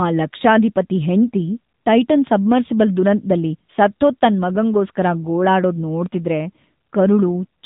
ಆ ಲಕ್ಷಾಧಿಪತಿ‌ ಹೆಂಡ್ತಿ ಟೈಟಾನ್ ಸಬ್‌ಮರ್ಸಿಬಲ್‌ ದುರಂತ್ದಲ್ಲಿ ಸತ್ಹೋದ್‌ ತನ್ ಮಗಂಗೋಸ್ಕರ ಗೋಳಾಡೋದ್‌ ನೋಡ್ತಿದ್ರೆ ಕರುಳು